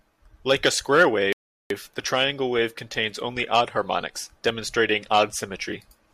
Like a square wave, the triangle wave contains only odd harmonics, demonstrating odd symmetry.